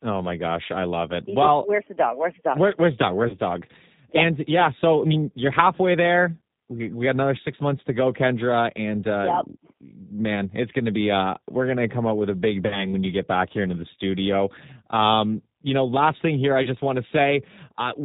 Oh my gosh, I love it. He well, just, where's the dog? Where's the dog? Where, where's the dog? Where's the dog? Yeah. And yeah, so I mean, you're halfway there. We, we got another six months to go, Kendra, and uh, yep man, it's gonna be uh we're gonna come up with a big when you get back here into the studio. Um, you know, last thing here, I just want to say, uh,